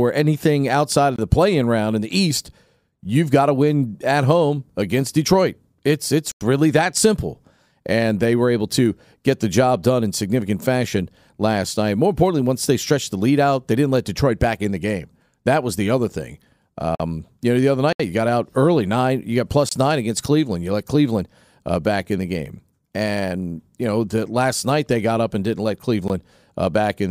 anything outside of the play in round in the East, you've got to win at home against Detroit. It's it's really that simple. And they were able to get the job done in significant fashion last night. More importantly, once they stretched the lead out, they didn't let Detroit back in the game. That was the other thing. Um, you know, the other night you got out early nine. You got plus nine against Cleveland. You let Cleveland uh, back in the game, and you know the, last night they got up and didn't let Cleveland uh, back in